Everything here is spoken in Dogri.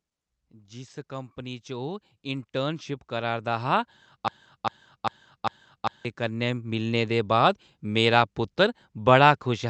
जिस कंपनी च ओह् इंटर्नशिप करा 'रदा हा, कन्नै मिलने दे बाद मेरा पुत्तर बड़ा खुश